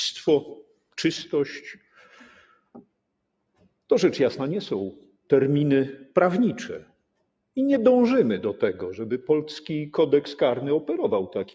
czystość. To rzecz jasna nie są terminy prawnicze i nie dążymy do tego, żeby polski kodeks karny operował takimi